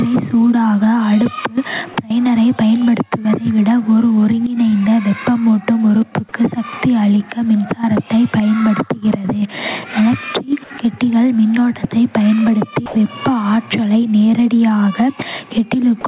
சூடாக்க அடுப்பு பர்னரைப் பயன்படுத்துவதை விட, ஒரு ஒருங்கிணைந்த வெப்பமூட்டும் உறுப்புக்கு சக்தி அளிக்க மின்சாரத்தைப் பயன்படுத்துகிறது. எலெக்ட்ரிக் கெட்டில்கள் மின்னோட்டத்தைப் பயன்படுத்தி வெப்ப ஆற்றலை நேரடியாக கெட்டிலுக்குள்